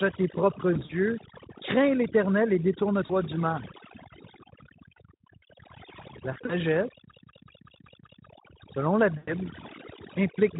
à tes propres yeux, crains l'Éternel et détourne-toi du mal. La sagesse, selon la Bible, implique